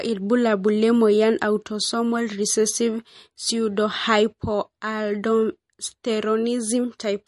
ilbulabul le moyian e Autosomal recessive pseudohypoaldosteronism type